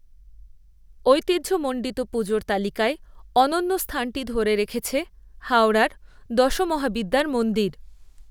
ঐতিহ্য মণ্ডিত পুজোর তালিকায় অনন্য স্থানটি ধরে রেখেছে হাওড়ার দশমহাবিদ্যার মন্দির